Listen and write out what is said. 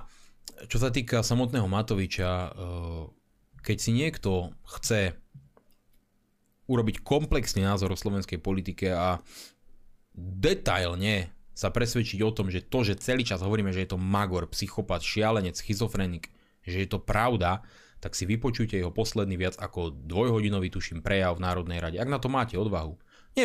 čo sa týka samotného Matoviča, eh, keď si niekto chce urobiť komplexný názor o slovenskej politike a detailne sa presvedčiť o tom, že to, že celý čas hovoríme, že je to magor, psychopat, šialenec, schizofrenik, že je to pravda, tak si vypočujte jeho posledný viac ako dvojhodinový tuším prejav v Národnej rade, ak na to máte odvahu.